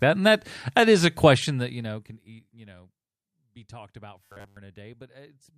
that and that that is a question that you know can you know be talked about forever and a day but it's